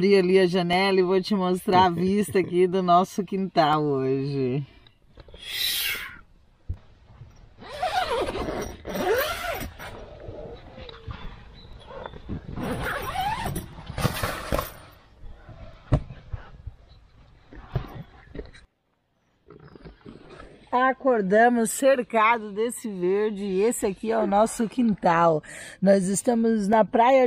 ali a janela e vou te mostrar a vista aqui do nosso quintal hoje. Acordamos cercado desse verde e esse aqui é o nosso quintal. Nós estamos na Praia